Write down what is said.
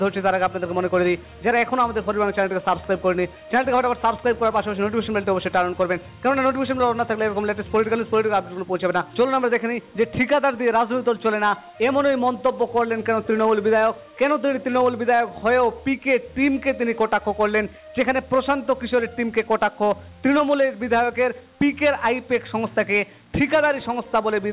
ধরছি তার আগে আপনাদেরকে মনে করে দিই যারা এখনো আমাদের পরিবার চ্যানেলটাকে সাবস্ক্রাইব করেনি চ্যানেলটাকে হঠাৎ সাবস্ক্রাইব করার পাশাপাশি নোটিফিকেশন বেলটা অবশ্যই টার্ন করবেন কারণ নোটিফিকেশন বেল না থাকলে এরকম লেটেস্ট পলিটিক্যাল নিউজ পলিটিক্যাল আপডেটগুলো পৌঁছাবে না চলুন আমরা দেখে নিই যে ঠিকাদার দিয়ে রাজনৈতিক দল চলে না এমনই মন্তব্য করলেন কেন তৃণমূল বিধায়ক কেন তিনি তৃণমূল বিধায়ক হয়েও পিকে টিমকে তিনি কটাক্ষ করলেন যেখানে প্রশান্ত কিশোরের টিমকে কটাক্ষ তৃণমূলের বিধায়কের পিকের আইপেক e সংস্থাকে ঠিকাদারি সংস্থা বলে